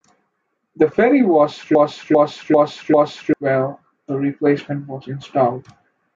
The ferry was while a replacement was installed.